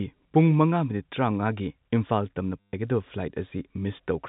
ꯄꯨꯡ ꯃꯉꯥ ꯃꯤꯅꯤꯠ ꯇ꯭ꯔꯥꯉꯥꯒꯤ ꯏꯝꯐꯥꯜ ꯇꯝꯅ ꯄꯥꯏꯒꯗꯕ ꯐ꯭ꯂꯥꯏꯇ ꯑꯁꯤ ꯃꯤꯁ ꯇꯧꯈ꯭ꯔꯦ꯫